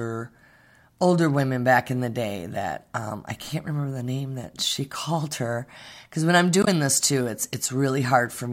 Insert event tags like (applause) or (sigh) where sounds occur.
older women back in the day that um, I can't remember the name that she (laughs) called her because when I'm doing this too, it's it's really hard for